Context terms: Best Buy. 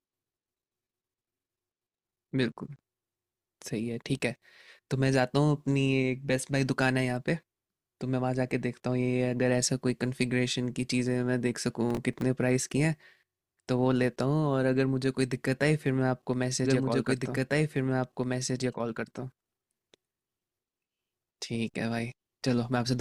बिल्कुल सही है ठीक है तो मैं जाता हूँ अपनी एक बेस्ट बाय दुकान है यहाँ पे तो मैं वहाँ जाके देखता हूँ ये अगर ऐसा कोई कन्फिग्रेशन की चीज़ें मैं देख सकूँ कितने प्राइस की हैं तो वो लेता हूँ और अगर मुझे कोई दिक्कत आई फिर मैं आपको मैसेज या कॉल करता हूँ ठीक है भाई चलो मैं आपसे